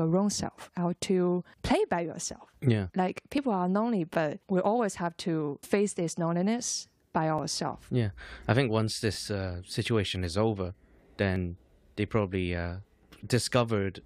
your own self, how to play by yourself. Yeah. Like people are lonely, but we always have to face this loneliness by ourselves. Yeah. I think once this uh, situation is over, then they probably uh, discovered